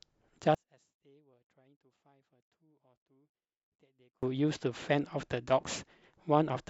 just as they were trying to find a tool or two that they could use to fend off the dogs one of